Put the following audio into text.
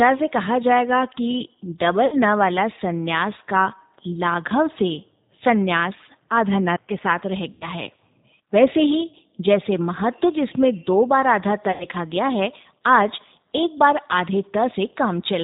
से कहा जाएगा कि डबल न वाला संन्यास का लाघव से संन्यास आधा न के साथ रह गया है वैसे ही जैसे महत्व जिसमें दो बार आधा त लिखा गया है आज एक बार आधे त से काम चल